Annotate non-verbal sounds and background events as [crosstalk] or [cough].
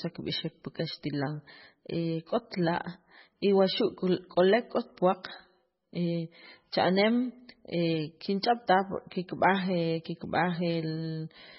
kib'ixeek pi kaxtilan [hesitation] k'ot la y wuxu' k'olek k'ot puwaq [hesitation] chaneem kin ch'abtaaj ki kib'aaj [hesitation] ki kib'aaj el